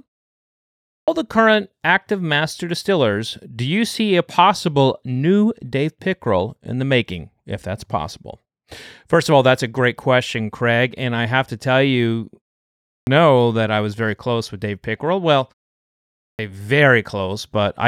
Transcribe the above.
the current active master distillers, do you see a possible new Dave Pickerell in the making, if that's possible? First of all, that's a great question, Craig. And I have to tell you, know that I was very close with Dave Pickerell. Well, say very close, but I